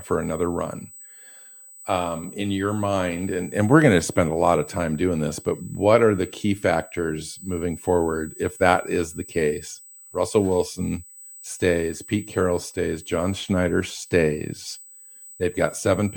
for another run. Um, in your mind, and, and we're going to spend a lot of time doing this, but what are the key factors moving forward if that is the case? Russell Wilson stays, Pete Carroll stays, John Schneider stays. They've got seven